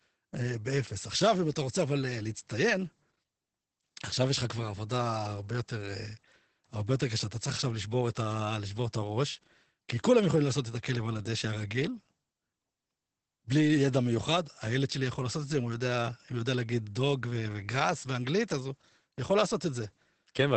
אה, באפס. עכשיו, אם אתה רוצה אבל אה, להצטיין, עכשיו יש לך כבר עבודה הרבה יותר, אה, הרבה יותר קשה. אתה צריך עכשיו לשבור את, ה, לשבור את הראש, כי כולם יכולים לעשות את הכלב על הדשא הרגיל, בלי ידע מיוחד, הילד שלי יכול לעשות את זה, אם הוא יודע, אם הוא יודע להגיד דוג וגראס ואנגלית, אז הוא יכול לעשות את זה. כן,